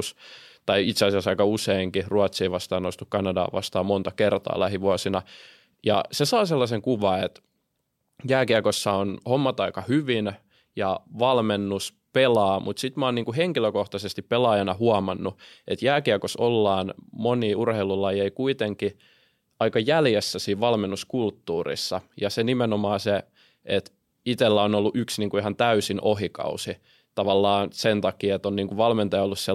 tai itse asiassa aika useinkin Ruotsiin vastaan nostu Kanadaa vastaan monta kertaa lähivuosina. Ja se saa sellaisen kuvan, että jääkiekossa on hommat aika hyvin ja valmennus pelaa, mutta sitten mä oon niinku henkilökohtaisesti pelaajana huomannut, että jääkiekossa ollaan moni urheilulaji kuitenkin aika jäljessä siinä valmennuskulttuurissa ja se nimenomaan se, että itsellä on ollut yksi niinku ihan täysin ohikausi – tavallaan sen takia, että on niin kuin valmentaja ollut